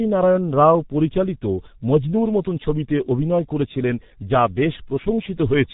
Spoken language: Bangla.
নারায়ণ রাও পরিচালিত মজনুর মত ছবিতে অভিনয় করেছিলেন, যা বেশ প্রশংসিত হয়েছিল।